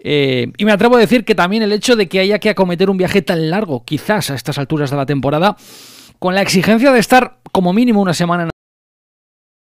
Eh, y me atrevo a decir que también el hecho de que haya que acometer un viaje tan largo, quizás a estas alturas de la temporada, con la exigencia de estar como mínimo una semana en